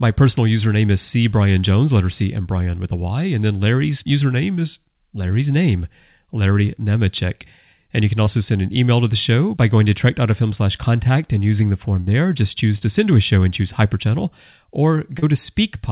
My personal username is C Bryan Jones, letter C and Bryan with a Y. And then Larry's username is Larry's name, Larry Nemecek. And you can also send an email to the show by going to trek.fm slash contact and using the form there. Just choose to send to a show and choose hyperchannel or go to